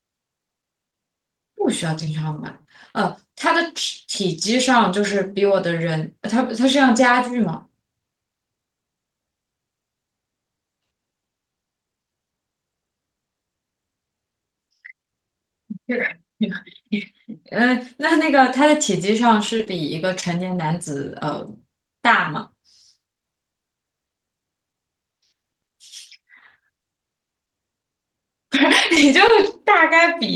不需要经常买。呃，它的体体积上就是比我的人，它它是样家具嘛？是，嗯、呃那那个它的体积上是比一个成年男子呃大嘛？你就大概比一